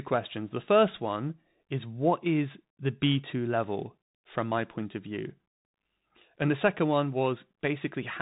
questions. The first one is what is the B2 level from my point of view? And the second one was basically how